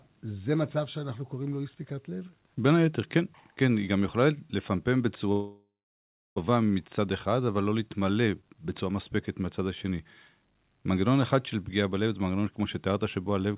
זה מצב שאנחנו קוראים לו אי ספיקת לב? בין היתר, כן. כן, היא גם יכולה לפמפם בצורה טובה מצד אחד, אבל לא להתמלא בצורה מספקת מהצד השני. מנגנון אחד של פגיעה בלב זה מנגנון כמו שתיארת שבו הלב